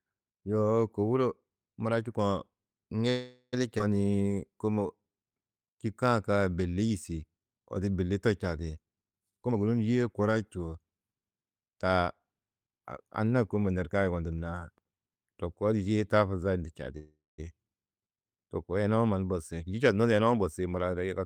Yoo kôwuro mura čûkã ŋili čenoo nii kômo čîkã kaa billi yîsi, odu billi to čadi. Kômo guru ni yîe kura čûo taa anna kômo nerkaa yugondunãá to koo di yîe taa huzayundu čadi. To koo enou mannu bosi, yî čadunodi enou bosi mura ôro yiga